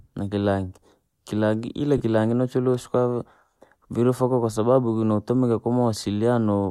na kilangii, kilangi ila kilangi notuchurusika vooo, virifokoo kwasababu vinatumikaa kwamawasiliano